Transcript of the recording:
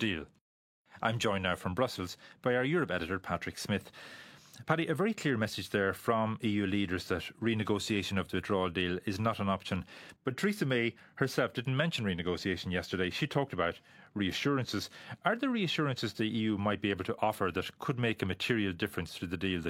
deal. I'm joined now from Brussels by our Europe editor, Patrick Smyth. Paddy, a very clear message there from EU leaders that renegotiation of the withdrawal deal is not an option. But Theresa May herself didn't mention renegotiation yesterday. She talked about reassurances. Are there reassurances the EU might be able to offer that could make a material difference to the deal that